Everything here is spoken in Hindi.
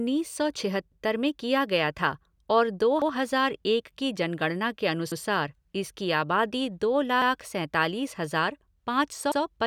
उन्नीस सौ छिहत्तर में किया गया था और दो हज़ार एक की जनगणना के अनुसार इसकी आबादी दो लाख सैंतालीस हज़ार पाँच सौ